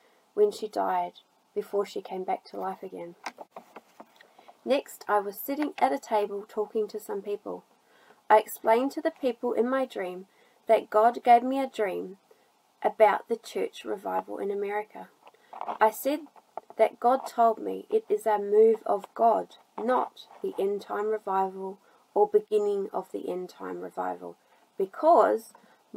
when she died before she came back to life again. Next, I was sitting at a table talking to some people. I explained to the people in my dream that God gave me a dream about the church revival in America. I said that God told me it is a move of God, not the end time revival or beginning of the end time revival, because